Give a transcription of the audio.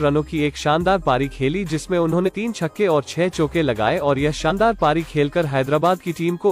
रनों की एक शानदार पारी खेली जिसमें उन्होंने तीन छक्के और छह चौके लगाए और यह शानदार पारी खेलकर हैदराबाद की टीम को